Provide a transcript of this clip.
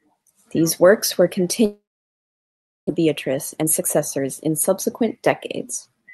These works were continued Beatrice and successors in subsequent decades.